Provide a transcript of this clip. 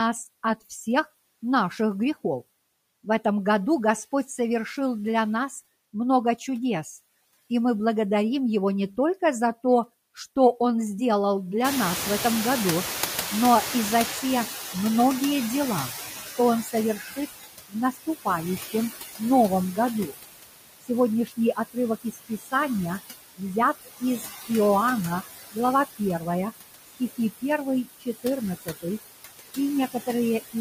нас от всех наших грехов. В этом году Господь совершил для нас много чудес, и мы благодарим Его не только за то, что Он сделал для нас в этом году, но и за те многие дела – что он совершит в наступающем Новом году. Сегодняшний отрывок из Писания взят из Иоанна, глава 1, стихи 1, 14, и некоторые из